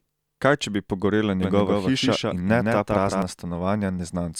Kaj če bi pogorela njegova hiša in ne ta prazna stanovanja neznancev?